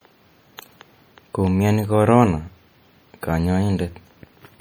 Komiani korona kanyoindet.